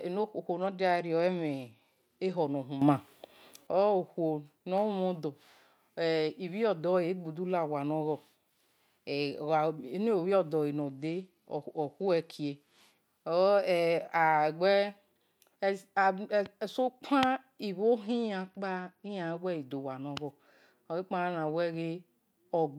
okhuo nodia rio emhen ekhon ni huma or okhu no nomhon-odor ibhio dele egbudu lanowa no ye obhie odole non de okhue kie or agha we sokpan ibhokhi-yan kpa dowa nogho olekpa oyan